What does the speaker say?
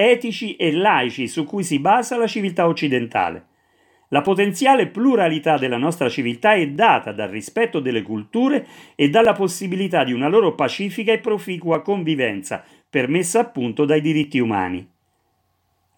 etici e laici su cui si basa la civiltà occidentale. La potenziale pluralità della nostra civiltà è data dal rispetto delle culture e dalla possibilità di una loro pacifica e proficua convivenza, permessa appunto dai diritti umani.